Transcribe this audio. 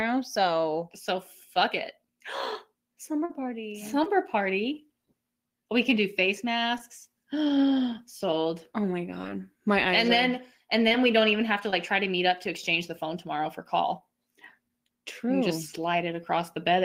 so so fuck it. Summer party. Summer party. We can do face masks. Sold. Oh my god. My eyes. And are... then and then we don't even have to like try to meet up to exchange the phone tomorrow for call. True. You just slide it across the bed